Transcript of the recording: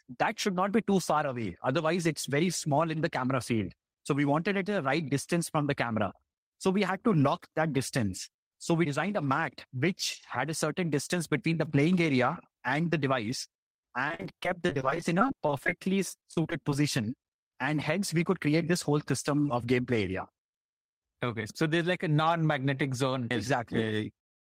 That should not be too far away. Otherwise, it's very small in the camera field. So we wanted it at a right distance from the camera. So we had to lock that distance. So we designed a mat which had a certain distance between the playing area and the device and kept the device in a perfectly suited position. And hence we could create this whole system of gameplay area. Okay. So there's like a non magnetic zone. Exactly.